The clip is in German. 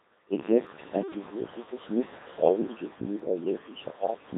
Er hegt ein gehöriges Misstrauen gegenüber jeglicher Art von